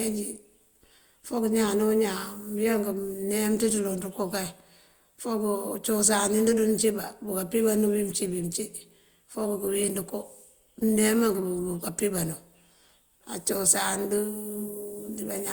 uneeji fok ñaano ñaan mbiyank mëneem ţí dëloŋ dëko kay. Fok cosaan nind duŋ cí babúka pí banuŋ bí mëncí bí mëncí. Fok këwín dëko mëneemank kúu búka pibanú. Á cosan dí bañaan